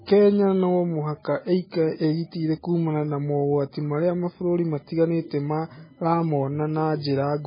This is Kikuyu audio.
Kenya no mũvaka ĩikare ĩĩgitĩire kuumana na mogwati marĩa mabũrũri mabũrũri matiganĩte maramona na nira